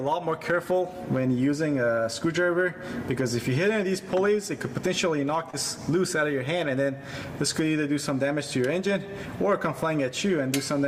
lot more careful when using a screwdriver because if you hit any of these pulleys it could potentially knock this loose out of your hand and then this could either do some damage to your engine or come flying at you and do some